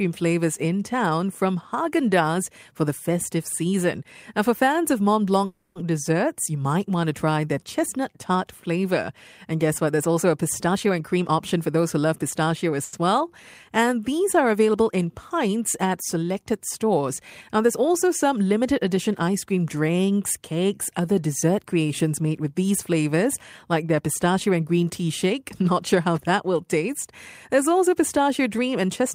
cream flavors in town from Häagen-Dazs for the festive season. Now, for fans of Mont Blanc desserts, you might want to try their chestnut tart flavor. And guess what? There's also a pistachio and cream option for those who love pistachio as well. And these are available in pints at selected stores. Now, there's also some limited edition ice ice cream drinks, cakes, other dessert creations made with these flavors, like their pistachio and green tea shake. Not sure how that will taste. There's also pistachio dream and chestnut